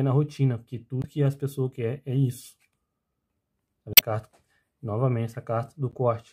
na rotina, porque tudo que as pessoas querem é isso. Tá carta? Novamente essa carta do corte,